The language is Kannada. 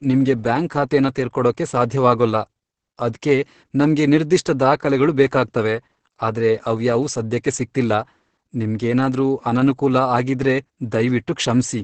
ನಿಮ್ಗೆ ಬ್ಯಾಂಕ್ ಖಾತೆನ ತೆರ್ಕೊಡೋಕೆ ಸಾಧ್ಯವಾಗೋಲ್ಲ. ಅದ್ಕೆ ನಮ್ಗೆ ನಿರ್ದಿಷ್ಟ ದಾಖಲೆಗಳು ಬೇಕಾಗ್ತವೆ, ಆದ್ರೆ ಅವ್ಯಾವೂ ಸದ್ಯಕ್ಕೆ ಸಿಗ್ತಿಲ್ಲ. ನಿಮ್ಗೇನಾದ್ರೂ ಅನನುಕೂಲ ಆಗಿದ್ರೆ ದಯ್ವಿಟ್ಟು ಕ್ಷಮ್ಸಿ.